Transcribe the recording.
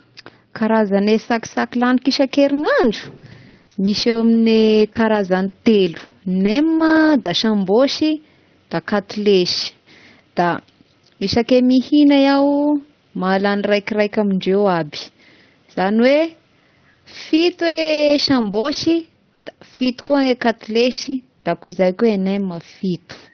Karazagne sakisaky lagniko isan-kerignandro misy eo amin'ny karazagny telo: nem da sambôsy, da katilesy da isake mihigna iaho mahalagny irakiraiky amindreo aby, izany hoe fito e sambôsy, da fito koa i katilesy, da koa zay ko i nem ah fito,